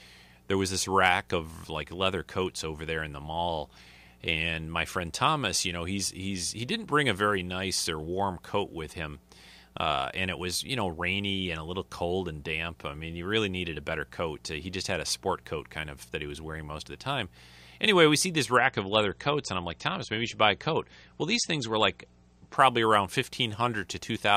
there was this rack of like leather coats over there in the mall, and my friend Thomas, you know, he's he's he didn't bring a very nice or warm coat with him uh, and it was, you know, rainy and a little cold and damp. I mean, he really needed a better coat. He just had a sport coat kind of that he was wearing most of the time. Anyway, we see this rack of leather coats, and I'm like, Thomas, maybe you should buy a coat. Well, these things were like probably around 1500 to 2000